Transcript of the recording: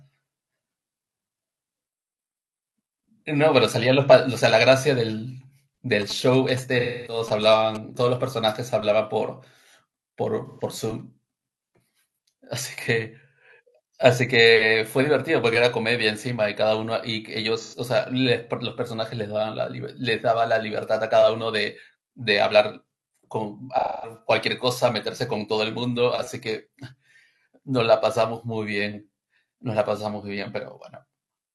No, pero salían los, pa- o sea, la gracia del, del show este todos hablaban, todos los personajes hablaban por, por, por Zoom, así que Así que fue divertido porque era comedia encima y cada uno, y ellos, o sea, les- los personajes les daban la, libe- les daba la libertad a cada uno de, de hablar, con, cualquier cosa, meterse con todo el mundo, así que nos la pasamos muy bien, nos la pasamos muy bien, pero bueno,